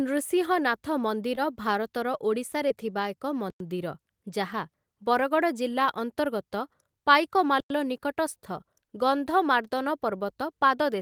ନୃସିଂହନାଥ ମନ୍ଦିର ଭାରତର ଓଡ଼ିଶାରେ ଥିବା ଏକ ମନ୍ଦିର, ଯାହା ବରଗଡ଼ ଜିଲ୍ଲା ଅନ୍ତର୍ଗତ ପାଇକମାଲ ନିକଟସ୍ଥ ଗନ୍ଧମାର୍ଦ୍ଦନ ପର୍ବତ ପାଦ